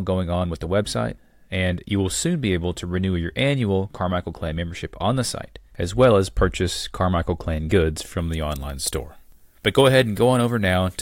going on with the website, and you will soon be able to renew your annual Carmichael Clan membership on the site, as well as purchase Carmichael Clan goods from the online store. But go ahead and go on over now, take